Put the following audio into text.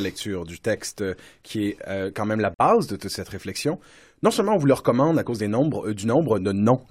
lecture du texte, qui est quand même la base de toute cette réflexion, non seulement on vous le recommande à cause des nombres, du nombre de noms